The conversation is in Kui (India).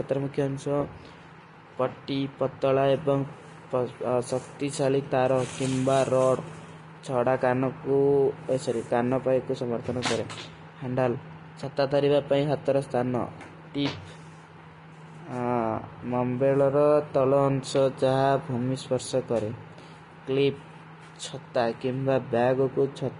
ଛତ୍ତର ମୁଖ୍ଯା ହୋନ୍ଛା। ପଟୀ, ପତଲା ଏବଂଗ, ଶକ୍ତି ଶାଲୀ ତାରା କେଂବା ରୋଡ। ଛଡା କାନୋ କୂ, ଐସରୀ କାନୋ ପାଏ କୂ ସମର୍ଥନ କରେଂ। ହନ୍ଡାଲ ଛତ୍ତା କେଂବା ବୈଗୋ କୂ,